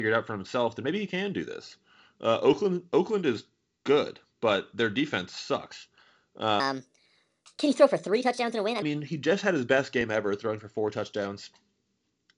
it out for himself, then maybe he can do this. Uh, Oakland, Oakland is good, but their defense sucks. Um, can he throw for three touchdowns in a win? I mean, he just had his best game ever, throwing for four touchdowns.